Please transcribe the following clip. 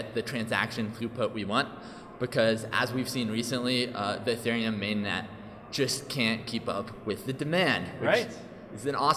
the transaction throughput we want. Because as we've seen recently, uh, the Ethereum mainnet just can't keep up with the demand. Which right. It's an awesome